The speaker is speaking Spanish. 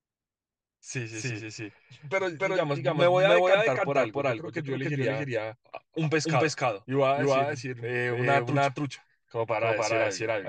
sí, sí, sí. Pero digamos, me voy a decantar por algo. Yo creo que yo elegiría ah, un pescado. Y voy a decir eh, una trucha, como para decir algo.